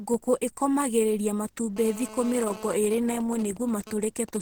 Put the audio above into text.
Ngũkũ ĩkomagĩrĩria matumbĩ thĩkũ mĩrongo ĩrĩ na ĩmwe nĩguo matũrĩke